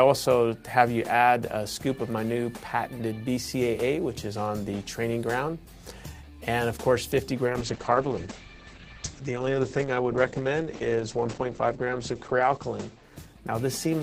also have you add a scoop of my new patented BCAA, which is on the training ground, and of course 50 grams of Karbolyn. The only other thing I would recommend is 1.5 grams of Kre-Alkalyn. Now this seems